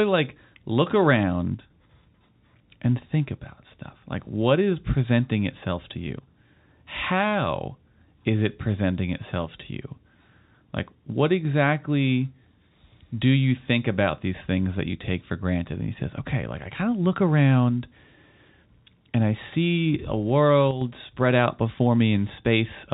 like look around and think about stuff. Like what is presenting itself to you? How is it presenting itself to you? Like what exactly do you think about these things that you take for granted? And he says, okay, like I kind of look around and I see a world spread out before me in space